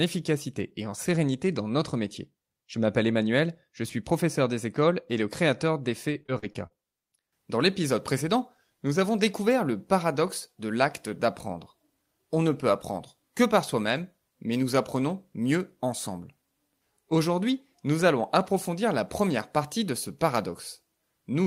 efficacité et en sérénité dans notre métier. Je m'appelle Emmanuel, je suis professeur des écoles et le créateur d'effets Eureka. Dans l'épisode précédent, nous avons découvert le paradoxe de l'acte d'apprendre. On ne peut apprendre que par soi-même, mais nous apprenons mieux ensemble. Aujourd'hui, nous allons approfondir la première partie de ce paradoxe. Nous